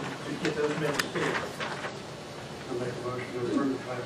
to get those minutes cleared. I make a motion to approve last